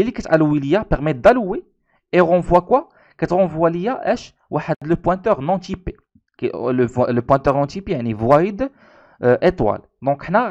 اللي permet d'allouer et renvoie quoi On ليا voit le le pointeur non typé le pointeur non typé يعني void euh, étoile Donc, on va